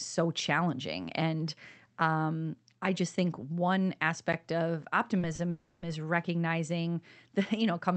so challenging and um, I just think one aspect of optimism is recognizing the, you know, comes